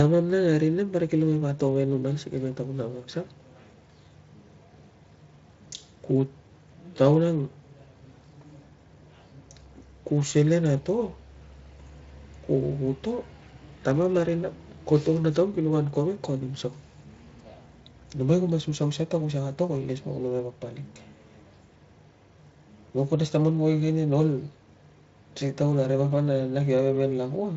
Tamam nang a ri nam parik kilong me pa to ve numai si ke taun aungos ang. Ku- taun ang ke selen a to ku to tamam a rinam. Ko togon a taun kilong an kovek ko nim so numai ku mas usausa ta ku saka to numai papalik. Man kuo nas ta kuo igenen ol si taun ri papa ve nana kipa aiveven lak ua.